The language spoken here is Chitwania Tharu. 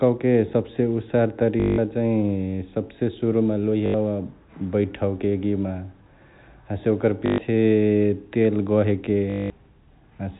पकओके सबसे उसार तरिका चैं सबसे सुरुमा लोहियावा बैठाओके यगियामा हसे ओकर पिछे तेल गहेके हसे